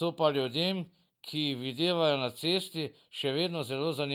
So pa ljudem, ki jih videvajo na cesti, še vedno zelo